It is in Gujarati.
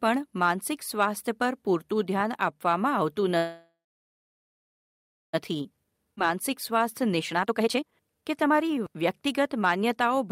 પણ માનસિક સ્વાસ્થ્ય પર પૂરતું ધ્યાન આપવામાં આવતું નથી માનસિક સ્વાસ્થ્ય નિષ્ણાતો કહે છે કે તમારી વ્યક્તિગત માન્યતાઓ